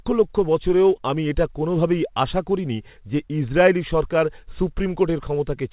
লক্ষ বছরেও আমি এটা কোনওভাবেই আশা করিনি যে ইসরায়েলি সরকার সুপ্রিম কোর্টের ক্ষমতাকে